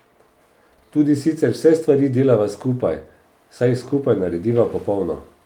Tudi sicer vse stvari delava skupaj, saj jih skupaj narediva popolno.